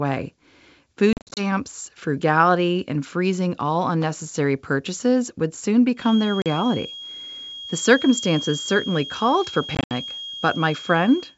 away. Food stamps, frugality, and freezing all unnecessary purchases would soon become their reality. The circumstances certainly called for panic, but my friend